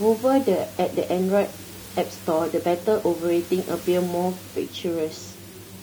over the at the Android app store the battle over rating appear more ferocious